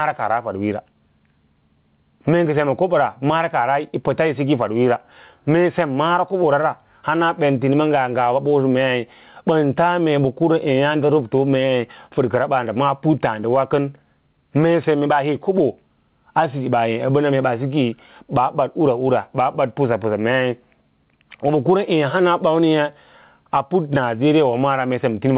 kaa a fadwiiyo ra mee ngə sem ma kobo ra mara kaah re yi pəta yi dik yi fadwiiyo ra, meesem mara kobo ra hana ɓen tinima ɓa maa ɓə wosə mei ɓən taa mei bə kava eẽyaãɗe robtoya mee fədkəra ɓas ndə ma’â puttǎǎɗi wa kən, mee ɓaa huk kobo a siiɓa hē ə bə na mee ɓaa siki baa baɗ ura ura ɓaa bad pusa, pusa wo ɓə kure eẽ hana ɓamniyâ a pur nigere’s mab ngee tinima